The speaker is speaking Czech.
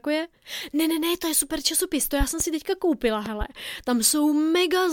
je? Ne, ne, ne, to je super časopis, to já jsem si teďka koupila, hele. Tam jsou mega